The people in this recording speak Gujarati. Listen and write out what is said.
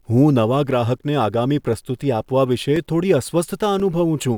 હું નવા ગ્રાહકને આગામી પ્રસ્તુતિ આપવા વિશે થોડી અસ્વસ્થતા અનુભવું છું.